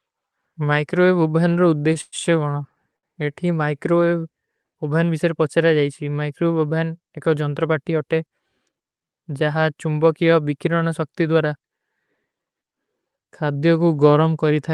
ମାଈକ୍ରୋଵେଵ ଉବହନ ରୋ ଉଦ୍ଧେଶ କେ ଗଣା। ଇଠୀ ମାଈକ୍ରୋଵେଵ ଉବହନ ଵିସେର ପଚରା ଜାଈଶୀ। ମାଈକ୍ରୋଵ ଉବହନ ଏକା ଜଂତରପାଟୀ ହୋତେ। ଜହାଁ ଚୁଂବକୀ ଯା ଵିକିରନନ ସକ୍ତି ଦୁରା ଖାଦ୍ଯୋ କୋ ଗରମ କରୀ ଥା।